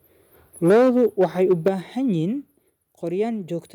Lo'du waxay u baahan yihiin gooryaan joogto